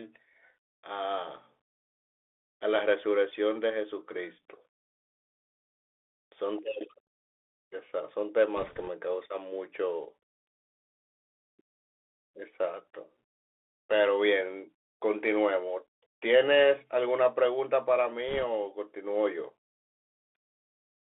ir a, a la resurrección de Jesucristo. Son temas, esa- son temas que me causan mucho exacto. Pero bien, continuemos. ¿Tienes alguna pregunta para mí o continúo yo?